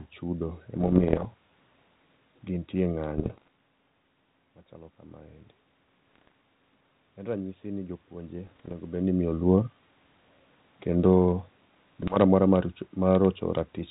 chudo emomiyo gintie e ng'anyo machalo kamaendi. En ranyisi ni jopuonje onego bed ni imiyo luor, kendo gimoro amora mar rocho ratichgi